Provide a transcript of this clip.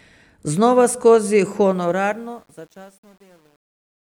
Znova skozi honorarno, začasno delo.